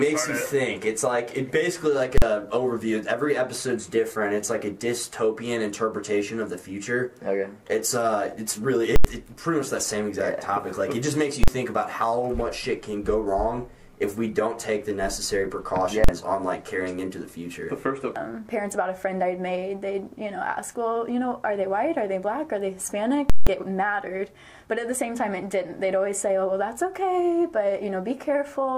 makes you it. think. It's like it basically like a overview. Every episode's different. It's like a dystopian interpretation of the future. Okay. It's uh, it's really it, it pretty much that same exact yeah. topic. Like it just makes you think about how much shit can go wrong if we don't take the necessary precautions on like carrying into the future. But first of um, parents about a friend I'd made, they'd you know ask, well, you know, are they white? Are they black? Are they Hispanic? it mattered, but at the same time it didn't. They'd always say, oh, well, that's okay, but you know, be careful